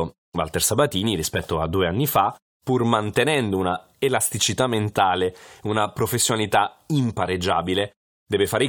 Walter Sabatini, rispetto a due anni fa, pur mantenendo una elasticità mentale, una professionalità impareggiabile, deve fare i